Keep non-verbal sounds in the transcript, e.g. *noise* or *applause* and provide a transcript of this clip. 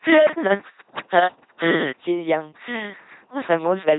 *laughs* since young *breath* what's my most valued